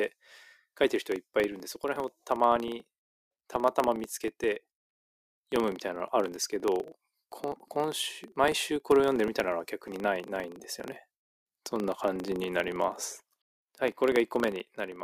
で書いてる人がいっぱいいるんで、そこら辺をたまに、たまたま見つけて読むみたいなのあるんですけど、今週、毎週これを読んでるみたいなのは逆にない、ないんですよね。そんな感じになります。はい、これが1個目になりま